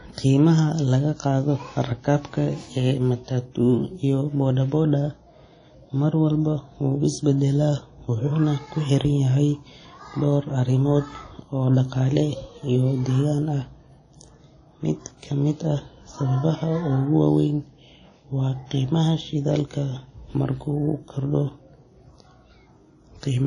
Qiimaha laga qaado rakaabka ee matatu iyo bodaboda mar walba wuu is beddelaa, wuxuuna ku xiranyahay dhowr arrimood oo dhaqaale iyo deegaan ah. Mid ka mid ah sababaha ugu weyn waa qiimaha shidaalka. Markii uu kordho qiimaha